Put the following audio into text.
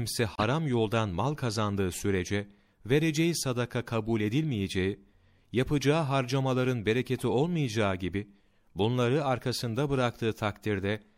kimse haram yoldan mal kazandığı sürece, vereceği sadaka kabul edilmeyeceği, yapacağı harcamaların bereketi olmayacağı gibi, bunları arkasında bıraktığı takdirde,